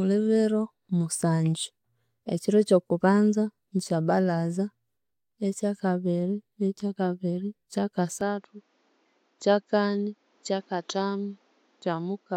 muli biro musanju; ekiro eky'okubanza ni kyabbalaza, eky'akabiri ni kyakabiri, kyakasathu, kyakani, kyakathanu, kyamukagha,